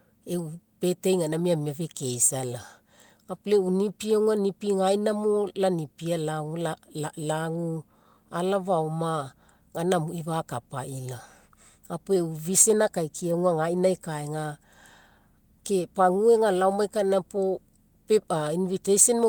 E'u birthday gaina miamiai fekeisa laoma. Ga puo lau e'u nipi auga nipi gaina mo la nipia lagu, alafaoma gaina amuii fakapai laoma. Ga puo e'u vision akaikiai auga gaina ekaega ke pagua ega laomai kainai puo, paper invitation mo